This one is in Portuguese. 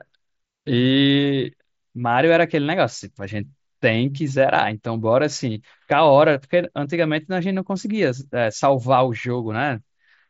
e Mario era aquele negócio, tipo, a gente tem que zerar, então bora assim, ficar a hora, porque antigamente a gente não conseguia é, salvar o jogo, né?